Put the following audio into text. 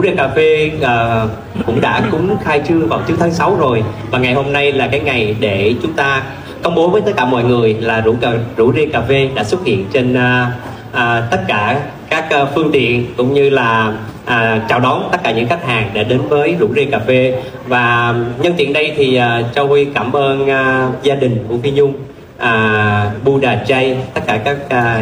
rê cà phê uh, cũng đã cúng khai trương vào trước tháng 6 rồi và ngày hôm nay là cái ngày để chúng ta công bố với tất cả mọi người là rủ cà rủ rê cà phê đã xuất hiện trên uh, uh, tất cả các uh, phương tiện cũng như là à, chào đón tất cả những khách hàng đã đến với rủ rê cà phê và nhân tiện đây thì à, châu huy cảm ơn à, gia đình của phi nhung à, Buddha Chay tất cả các à,